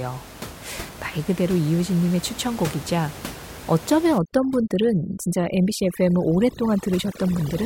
말 그대로 이유진님의 추천곡이자 어쩌면 어떤 분들은 진짜 MBC FM을 오랫동안 들으셨던 분들은